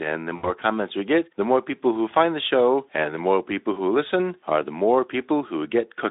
and the comments we get, the more people who find the show and the more people who listen are the more people who get